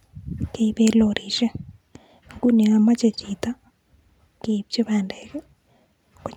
keipe lorishek, nguni yon mochei chito keipchi bandek